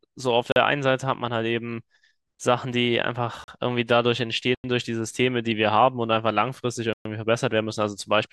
so auf der einen Seite hat man halt eben Sachen, die einfach irgendwie dadurch entstehen, durch die Systeme, die wir haben und einfach langfristig irgendwie verbessert werden müssen. Also zum